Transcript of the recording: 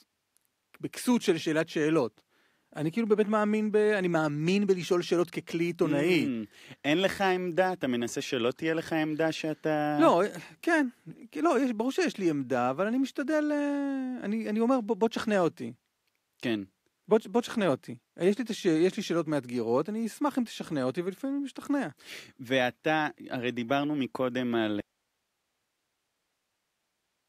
בכסות של שאלת שאלות. אני כאילו באמת מאמין ב... אני מאמין בלשאול שאלות ככלי עיתונאי. Mm, אין לך עמדה? אתה מנסה שלא תהיה לך עמדה שאתה... לא, כן. לא, יש, ברור שיש לי עמדה, אבל אני משתדל... אה, אני, אני אומר, בוא, בוא תשכנע אותי. כן. בוא, בוא תשכנע אותי. יש לי, תש... יש לי שאלות מאתגרות, אני אשמח אם תשכנע אותי, ולפעמים אני משתכנע. ואתה, הרי דיברנו מקודם על,